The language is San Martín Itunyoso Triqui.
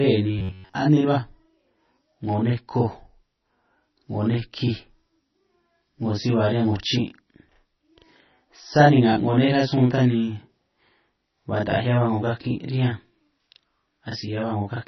ni anin rruhuaj 'ngo nej koj 'ngo nej kij, 'ngo si ba riñan 'ngo chin' sani ka' 'ngo nej rasun tan ni ba ta'aj hia, ba 'ngo kakin riñanj asi hia ba 'ngo